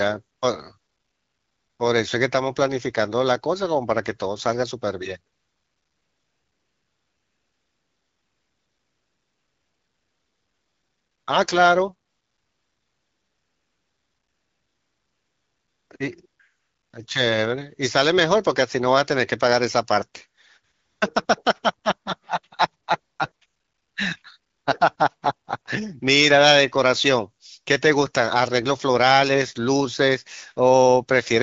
ya. Por, por eso es que estamos planificando la cosa como para que todo salga súper bien. Ah, claro. Chévere. Y sale mejor porque así no vas a tener que pagar esa parte. Mira la decoración. ¿Qué te gustan? ¿Arreglos florales, luces o prefieres